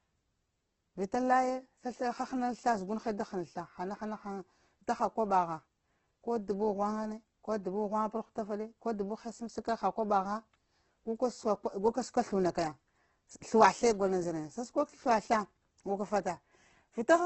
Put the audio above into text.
vita laya hahanal tha. a zugnahe da han tha. a hanahahang vita haha kobo na dubu ghunga batt ghutafade ko dubu hessamsaka aha koboha maka suka thiwi tha. a guka fata vita